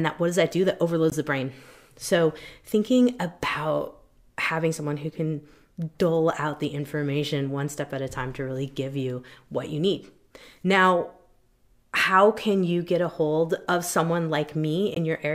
that what does that do? That overloads the brain. So, thinking about having someone who can dole out the information one step at a time to really give you what you need. Now, how can you get a hold of someone like me in your